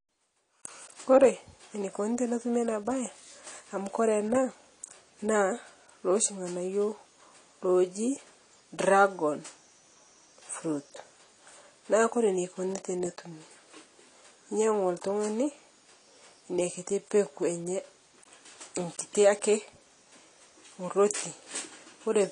Ore ena naa kulo oshi nganayio ooji dragon fruit naa kore eneikuni tenetumi naa inyangu oltungani ina kiti peku enye naa ore